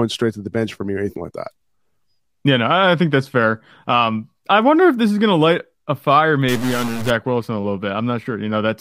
straight to the bench for me or anything like that. Yeah, no, I think that's fair. Um, I wonder if this is going to light a fire maybe under Zach Wilson a little bit. I'm not sure. You know that